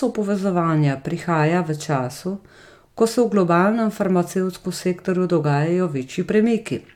povezovanja prihaja v času, ko se v globalnem farmacevtskem sektorju dogajajo večji premiki.